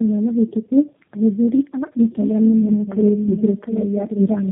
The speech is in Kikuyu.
mahĩtũku ahũthĩri a Instagram nĩ marakarĩtie thirikari ya Iran.